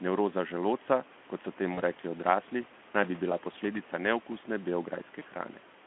Nevroza želodca, kot so temu rekli odrasli, naj bi bila posledica neokusne beograjske hrane.